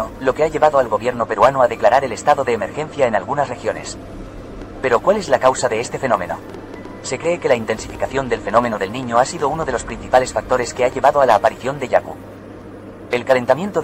lo que ha llevado al gobierno peruano a declarar el estado de emergencia en algunas regiones. Pero ¿cuál es la causa de este fenómeno? Se cree que la intensificación del fenómeno del niño ha sido uno de los principales factores que ha llevado a la aparición de Yaku. El calentamiento